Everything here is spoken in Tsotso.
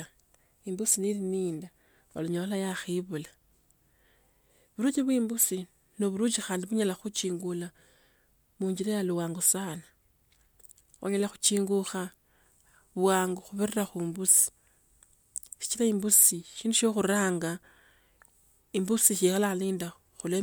imbusi nyirnyinda, no nyola kha yakhaebula. Burusi bwa imbusi no burusi khandi bunyula kukhuingula, muchure alwango sana, yaekhebula kuchingukha bwangu kubirira khu imbusi, sichila imbusi shi shikhuranga imbusi shekha ilinda khule